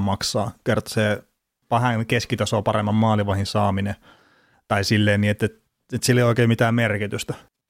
maksaa, kertoo se vähän keskitasoa paremman maalivahin saaminen tai silleen niin, että, että, että sillä ei ole oikein mitään merkitystä.